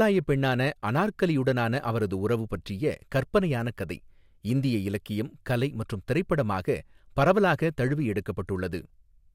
பெண்ணான அனார்கலியுடனான அவரது உறவு பற்றிய கற்பனையான கதை இந்திய இலக்கியம், கலை மற்றும் திரைப்படமாக பரவலாக தழுவி எடுக்கப்பட்டுள்ளது.